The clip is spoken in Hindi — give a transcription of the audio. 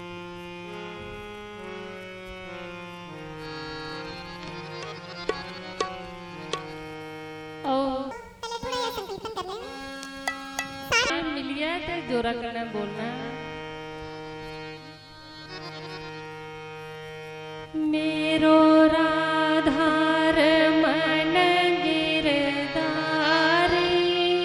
पहले थोड़ा या संकीर्तन करने सारे मिलिया जोरा करना बोलना